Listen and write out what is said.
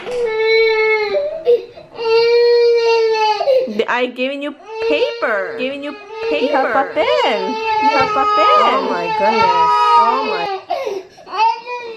i gave you paper. You have in! Oh my goodness.